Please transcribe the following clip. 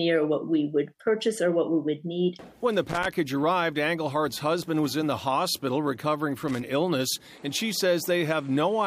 near what we would purchase or what we would need. When the package arrived, Engelhardt's husband was in the hospital recovering from an illness, and she says they have no